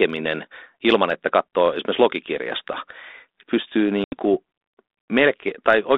tekeminen ilman, että katsoo esimerkiksi logikirjasta, pystyy niin kuin melkein, tai